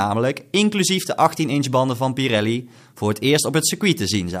namelijk, inclusief de 18-inch banden van Pirelli, voor het eerst op het circuit te zien